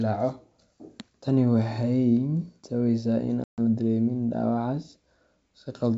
dillaaco. Tani waxay sababeysaa in la dareemin dhaawacaas oo si